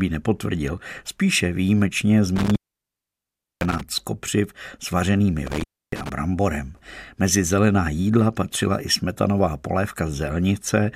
nepotvrdil. Spíše výjimečně z kopřiv s vařenými bramborem. Mezi zelená jídla patřila i smetanová polévka z zelnice